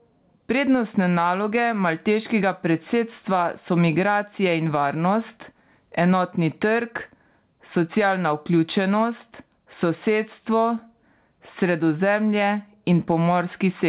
Prednostne naloge malteškega predsedstva so migracije in varnost, enotni trg, socialna vključenost, sosedstvo, Sredozemlje in pomorski